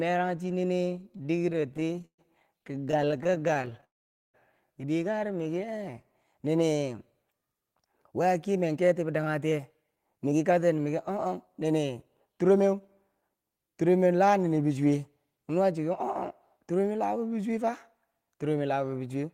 merangchi nini dikeroti ki gal ki gal kide kangheri miki a nini wei a kiye man keti bidanghatiye? miki katendi miki o ong nini turomweu, turomweu la nini bichuwe mwi nuwa chiki o ong, turomeu labo bi bichuwe fa. turomeu labo bi bichuwe